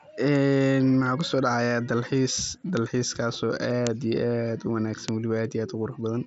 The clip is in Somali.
Een waxa kuso dacaya dalxis, dalxiskasko aad iyo aad uu wanagsan waliba aad iyo aad u qurux badan